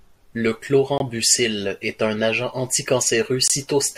Le chlorambucil est un agent anticancéreux cytostatique